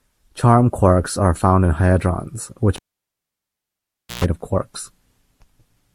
Charm quarks are found in hadrons, which made of quarks.